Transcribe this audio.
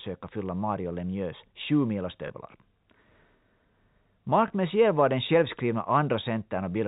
försöka fylla Mario Lemieux sju milastövlar. Mark Messier var den självskrivna andra centern och bildade